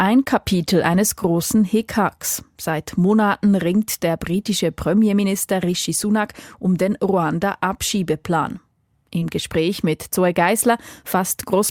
ein Kapitel eines großen Hickhacks. Seit Monaten ringt der britische Premierminister Rishi Sunak um den Ruanda-Abschiebeplan. Im Gespräch mit Zoe Geisler fasst